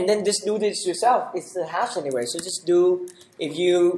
and then just do this yourself. It's the hash anyway. So just do, if you